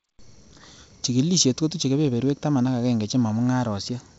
Chigilisiet kotuche kebeberwek taman ak agenge chemo mungarosiek.